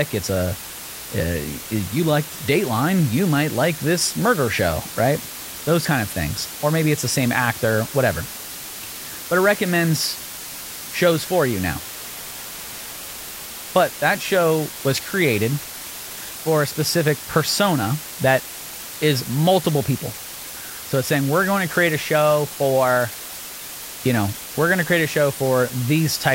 it's a uh, you liked Dateline, you might like this murder show, right? Those kind of things. Or maybe it's the same actor, whatever. But it recommends shows for you now. But that show was created for a specific persona that is multiple people. So it's saying we're going to create a show for, you know, we're going to create a show for these type